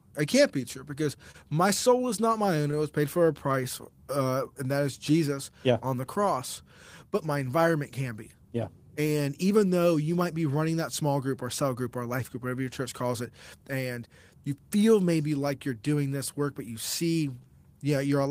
It can't be true because my soul is not my own. It was paid for a price, uh, and that is Jesus yeah. on the cross. But my environment can be. Yeah. And even though you might be running that small group or cell group or life group, whatever your church calls it, and you feel maybe like you're doing this work, but you see yeah, you're